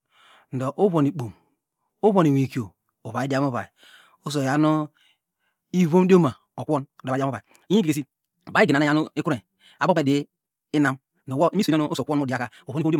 ndo uvon ikpom uvon inwiko uvay dianway oso oyawnu ivomdioma okwon uda vadiamuvay ingegesi baw egina enyanu ikurein abo kunu edi inma ado wo imisenio nu oso okwon mudiaka invon ivomdioma